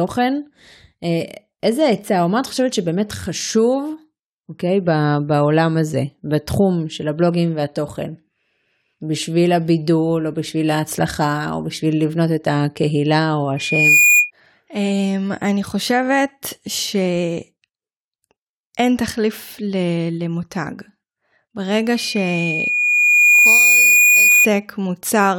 התוכן. אה, איזה עצה, או מה את חושבת שבאמת חשוב אוקיי? בעולם הזה, בתחום של הבלוגים והתוכן. בשביל הבידול, או בשביל ההצלחה, או בשביל לבנות את הקהילה או השם? אמ, אני חושבת שאין תחליף ל- למותג. ברגע שכל עסק, מוצר,